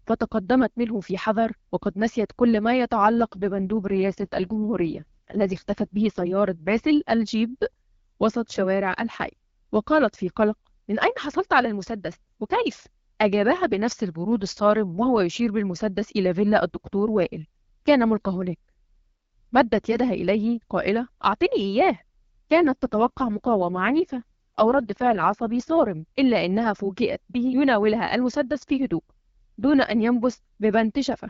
فتقدمت منه في حذر وقد نسيت كل ما يتعلق بمندوب رئاسة الجمهورية الذي اختفت به سيارة باسل الجيب وسط شوارع الحي وقالت في قلق من أين حصلت على المسدس وكيف؟ أجابها بنفس البرود الصارم وهو يشير بالمسدس إلى فيلا الدكتور وائل كان ملقى هناك مدت يدها إليه قائلة أعطني إياه كانت تتوقع مقاومة عنيفة أو رد فعل عصبي صارم إلا أنها فوجئت به يناولها المسدس في هدوء دون أن ينبس ببنت شفة